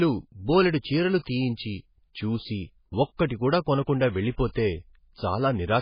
బోలెడు చీరలు తీయించి, చూసి, ఒక్కటి కూడా కొనకుండా వెళ్ళిపోతే చాలా